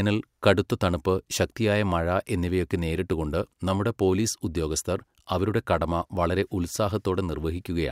കടുത്ത തണുപ്പ്, ശക്തിയായ മഴ എന്നിവയൊക്കെ നേരിട്ടുകൊണ്ട് നമ്മുടെ പോലീസ് ഉദ്യോഗസ്ഥർ അവരുടെ കടമ വളരെ ഉത്സാഹത്തോടെ നിർവഹിക്കുകയാണ്.